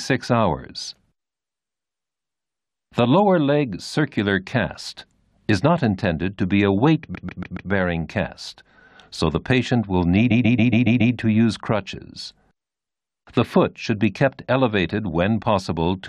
hours. The lower leg circular cast is not intended to be a weight-bearing cast, so the patient will need to use crutches. The foot should be kept elevated when possible to